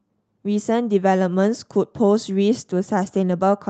recent developments could pose risk to sustainable